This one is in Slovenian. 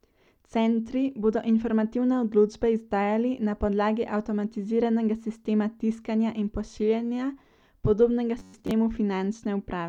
Centri bodo informativne odločbe izdajali na podlagi avtomatiziranega sistema tiskanja in pošiljanja, podobnega sistemu Finančne uprave.